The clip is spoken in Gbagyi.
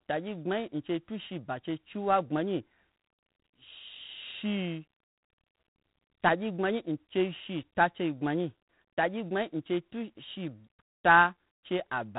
Tagyi gbmanyi n chei shiba chei chiwagbmanyi, shi-shi tagyi gbmanyi n chei shita chei gbmanyi. Tagyi gbmanyi n chei tu shita chei aba.